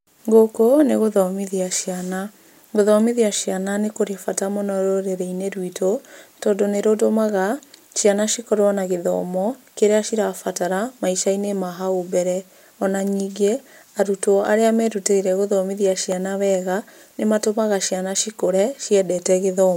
Gũkũ nĩ gũthomithia ciana. Gũthomithia ciana nĩ kũrĩ bata rũrĩrĩ-inĩ rwitũ, tondũ nĩrũtũmaga ciana cikorwo na gĩthomo kĩrĩa cirabata maica-inĩ mahau mbere. Ona ningĩ, arutwo arĩa merutĩire gũthomithia ciana wega, nĩmatũmaga ciana cikũre ciendete gĩthomo.